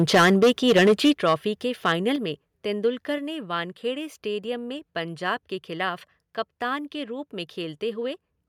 पंचानबे की रणजी ट्रॉफ़ी के फ़ाइनल में तेंदुलकर ने वानखेड़े स्टेडियम में पंजाब के खिलाफ कप्तान के रूप में खेलते हुए